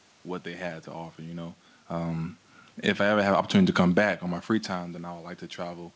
what they had to offer. You know, um, if I ever have opportunity to come back on my free time, then I would like to travel,